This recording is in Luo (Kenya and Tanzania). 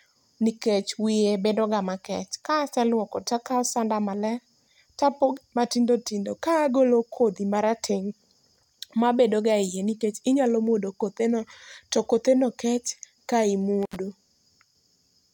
nikech wiye bedoga makech. Kase luoko takaw sanda maler tapoge matindo tindo ka agolo kodhi marateng mabedo ga eiye nikech inyalo muodo kotheno to kotheno kech ka imuodo